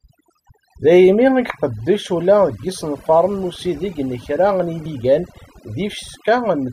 Daymi i iqeddec ula deg yiṣenfaṛen n usideg n kra n yidigan d yifecka n